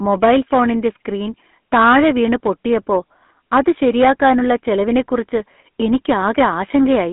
mobile ഫോണിന്‍റെ screen താഴെ വീണ് പൊട്ടിയപ്പോ അത് ശരിയാക്കാനുള്ള ചെലവിനെക്കുറിച്ച് എനിക്കാകെ ആശങ്കയായി